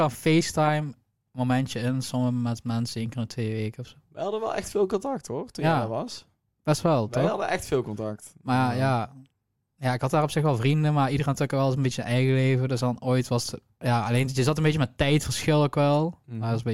wel een FaceTime momentje in, soms met mensen één keer in twee weken of zo. We hadden wel echt veel contact hoor, toen ja, jij daar was. Best wel, toch? We hadden echt veel contact. Maar ja, ja ja, ik had daar op zich wel vrienden, maar iedereen had ook wel eens een beetje een eigen leven. Dus dan ooit was ja, alleen je zat een beetje met tijdverschil ook wel. Mhm. Maar als is bij